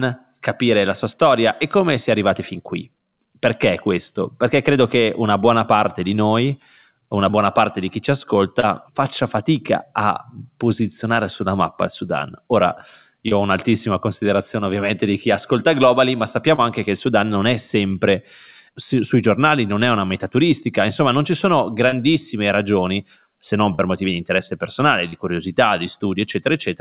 capire la sua storia e come si è arrivati fin qui. Perché questo? Perché credo che una buona parte di noi, una buona parte di chi ci ascolta, faccia fatica a posizionare sulla mappa il Sudan. Ora, io ho un'altissima considerazione ovviamente di chi ascolta Globali, ma sappiamo anche che il Sudan non è sempre sui giornali, non è una meta turistica, insomma non ci sono grandissime ragioni, se non per motivi di interesse personale, di curiosità, di studi, eccetera, eccetera,